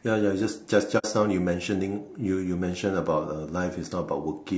ya ya just just just now you mentioning you you mention about uh life is not about working